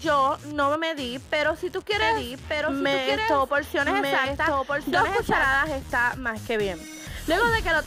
yo no me medí, pero si tú quieres me, esto, porciones exactas, dos cucharadas está más que bien. Luego de que lo